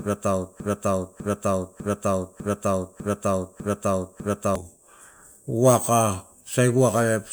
tape atai, uwaka, sai uwaka elai